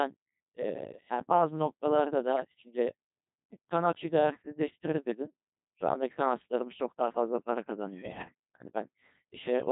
e, yani bazı noktalarda da şimdi sanatçı değersizleştirir dedin. Şu andaki sanatçılarımız çok daha fazla para kazanıyor yani. Hani ben işe